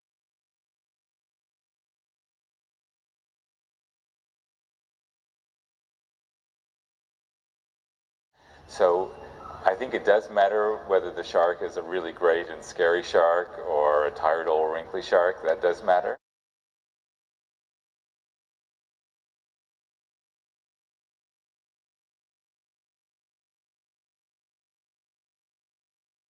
So I think it does matter whether the shark is a really great and scary shark or a tired old wrinkly shark. That does matter.